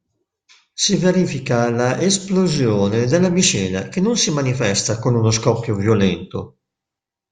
Si verifica la esplosione della miscela che non si manifesta con uno scoppio violento.